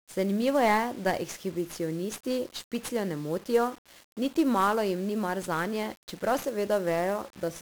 Zanimivo je, da ekshibicionisti špicljev ne motijo, niti malo jim ni mar zanje, čeprav seveda vejo, da